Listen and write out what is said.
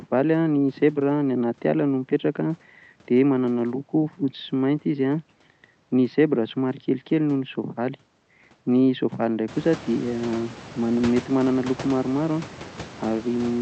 soavaly an: ny zebra any anaty ala no mipetraka dia manana loko fotsy sy mainty izy an. Ny zebra somary kelikely noho ny soavaly. Ny soavaly indray kosa mana- mety manana loko maromaro ary ny